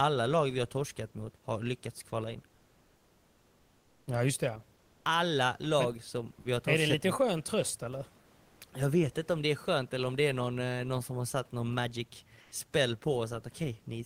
alla lag vi har torskat mot har lyckats kvala in. Ja, just det. Alla lag Men, som vi har torskat mot. Är det lite skön tröst eller? Jag vet inte om det är skönt eller om det är någon, eh, någon som har satt någon magic spell på oss att okej, okay, ni